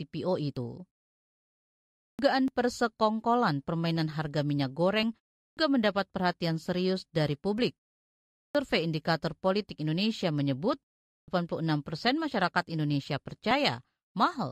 CPO itu. Dugaan persekongkolan permainan harga minyak goreng juga mendapat perhatian serius dari publik. Survei Indikator Politik Indonesia menyebut 86 persen masyarakat Indonesia percaya mahal